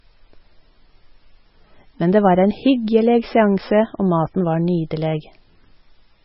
Men det var ein hyggjeleg seanse, og maten var nydeleg.